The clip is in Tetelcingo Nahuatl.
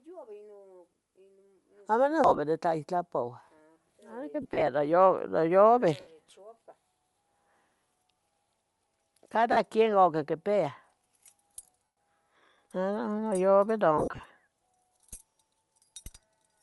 nolluveh inon, inon. Amo no vili tla ihtlapouah, hay que pedo lloveh, lloveh. Tliolichopa. Cada quien lo quen quepeah, ahh lluve dunca,